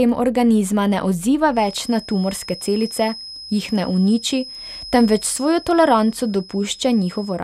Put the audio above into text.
organizma ne odziva več na tumorske celice, jih ne uniči, temveč s svojo toleranco dopušča njihovo